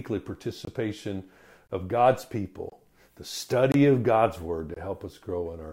participation of God's people, the study of God's Word to help us grow in our